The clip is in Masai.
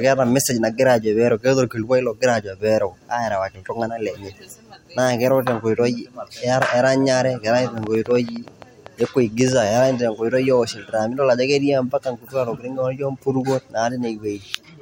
akeeta mesej nagira najo pero. Keeta olkilikwai logira ajo pereu. Arewaki iltung'anak lenye. Na kereu tenkoitoi eranyare. Erany tenkoitoi e kuigiza, erany tenkoitoi ewosh ildraami. Nidol ajo ketii mpaka nkutia tokiting naijo mpuruo natii inewei.